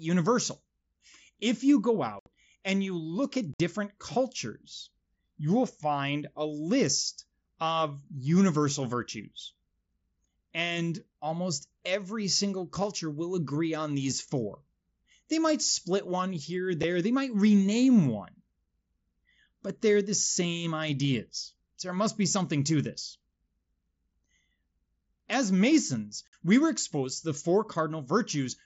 universal. If you go out and you look at different cultures, you will find a list of universal virtues. And almost every single culture will agree on these four. They might split one here or there, they might rename one. But they're the same ideas. So there must be something to this. As Masons, we were exposed to the four cardinal virtues